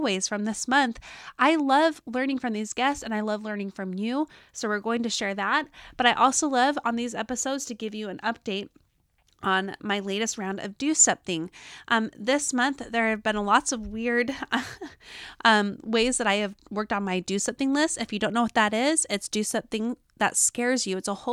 from this month. I love learning from these guests and I love learning from you. So we're going to share that. But I also love on these episodes to give you an update on my latest round of Do Something. Um, this month, there have been lots of weird um, ways that I have worked on my Do Something list. If you don't know what that is, it's do something that scares you. It's a whole